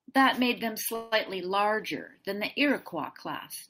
That made them slightly larger than the "Iroquois"-class